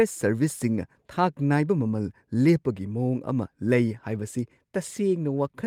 ꯁꯔꯚꯤꯁꯁꯤꯡꯅ ꯊꯥꯛ ꯅꯥꯏꯕ ꯃꯃꯜ ꯂꯦꯞꯄꯒꯤ ꯃꯑꯣꯡ ꯑꯃ ꯂꯩ ꯍꯥꯏꯕꯁꯤ ꯇꯁꯦꯡꯅ ꯋꯥꯈꯟ